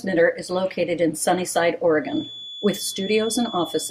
is located in Sunnyside, Oregon with studios and offices